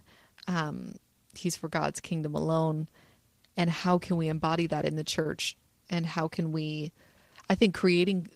Um, he's for God's kingdom alone, and how can we embody that in the church? And how can we? I think creating